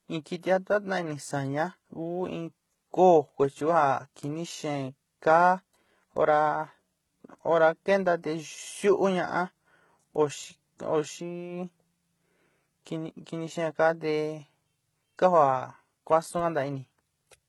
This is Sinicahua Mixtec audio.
In kiti ja tu jatainini saánñá ku in koó kuetyó a kini xeen ka hora hora kenta te yu'uña óx ó xi kini xeen ka te ka joó a kuasuún kanta ini.